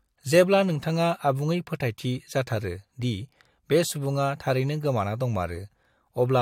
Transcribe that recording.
जेब्ला नोंथाङा आबुङै फोथायथि जाथारो दि बे सुबुङा थारैनो गोमाना दंमारो, अब्ला